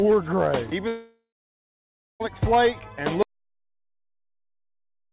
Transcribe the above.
Gray. Even metallic flake and look